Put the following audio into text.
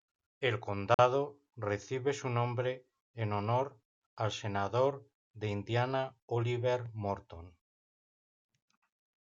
El condado recibe su nombre en honor al Senador de Indiana Oliver Morton.